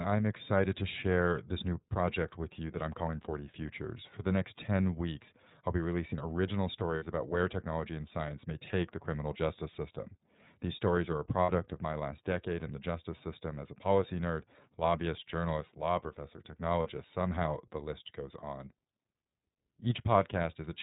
I'm excited to share this new project with you that I'm calling 40 Futures. For the next 10 weeks, I'll be releasing original stories about where technology and science may take the criminal justice system. These stories are a product of my last decade in the justice system as a policy nerd, lobbyist, journalist, law professor, technologist. Somehow the list goes on. Each podcast is a